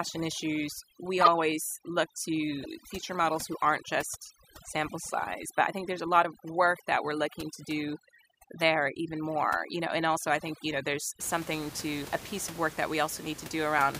fashion issues. We always look to feature models who aren't just sample size, but I think there's a lot of work that we're looking to do there even more you know and also i think you know there's something to a piece of work that we also need to do around